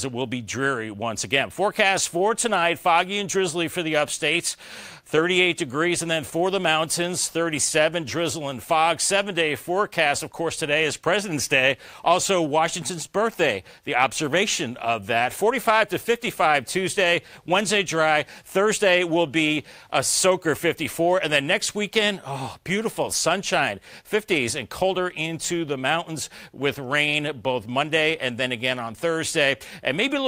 it will be dreary once again. Forecast for tonight, foggy and drizzly for the upstates, 38 degrees, and then for the mountains, 37, drizzle and fog. Seven-day forecast, of course, today is President's Day, also Washington's birthday, the observation of that. 45 to 55 Tuesday, Wednesday dry, Thursday will be a soaker 54, and then next weekend, oh, beautiful sunshine, 50s and colder into the mountains with rain both Monday and then again on Thursday and maybe a little